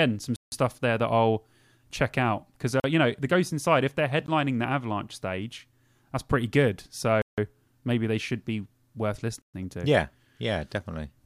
some stuff there that I'll check out because uh, you know the Ghost Inside if they're headlining the Avalanche stage, that's pretty good. So maybe they should be worth listening to. Yeah, yeah, definitely.